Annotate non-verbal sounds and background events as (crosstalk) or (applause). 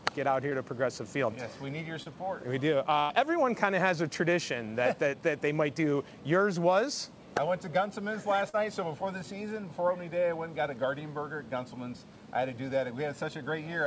get out here to Progressive Field. Yes, we need your support. We do. Uh, everyone kind of has a tradition that, (laughs) that that they might do. Yours was. I went to Gunselman's last night, so before the season, before opening day, I went and got a Guardian Burger at Gunselman's. I had to do that. We had such a great year.